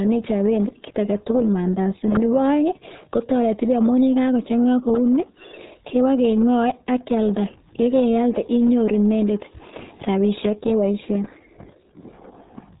ichopen kiit aketukul mandazi, nebo oeng kotoreti biik amun yekabakeng'a kouni ak kialda, yekeialda inyoru inyendet rabishek cheboishen.